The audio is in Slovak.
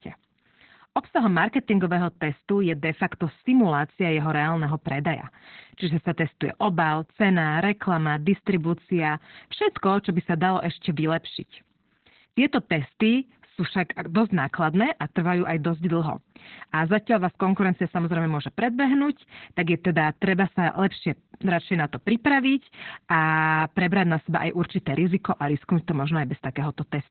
Obsahom marketingového testu je de facto simulácia jeho reálneho predaja. Čiže sa testuje obal, cena, reklama, distribúcia, všetko, čo by sa dalo ešte vylepšiť. Tieto testy sú však dosť nákladné a trvajú aj dosť dlho. A zatiaľ vás konkurencia samozrejme môže predbehnúť, tak je teda treba sa lepšie radšej na to pripraviť a prebrať na seba aj určité riziko a risknúť to možno aj bez takéhoto